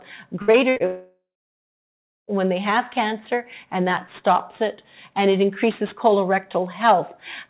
greater when they have cancer, and that stops it. And it increases colorectal health.